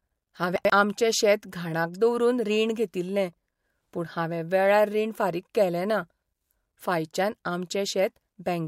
हांवें आमचें शेत घाणाक दवरून रीण घेतिल्लें, पूण हांवें वेळार रीण फारीक केलें ना. फायच्यान आमचें शेत